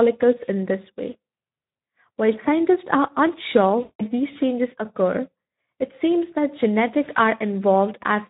follicles in this way. While scientists are unsure these changes occur, it seems that genetic are involved as